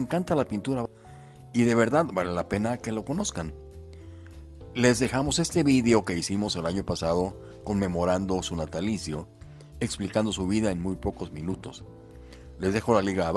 encanta la pintura y de verdad vale la pena que lo conozcan. Les dejamos este vídeo que hicimos el año pasado conmemorando su natalicio, explicando su vida en muy pocos minutos les dejo la liga